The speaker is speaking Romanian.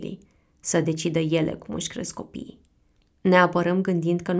– să decidă ele cum își cresc copiii. Ne apărăm gândind că nu